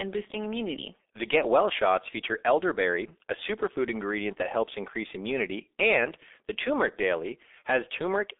and boosting immunity. The Get Well shots feature elderberry, a superfood ingredient that helps increase immunity, and the turmeric daily has turmeric